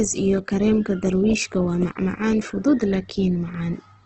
iyo kareemka Darwishka waa macmacaan fudud laakiin macaan.